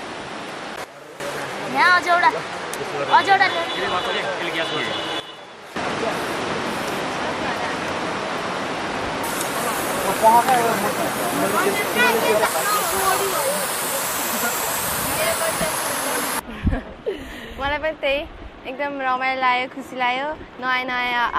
यहाँ अझ एउटा अझ एउटा मलाई पनि त्यही एकदम रमाइलो लाग्यो खुसी लाग्यो नयाँ नयाँ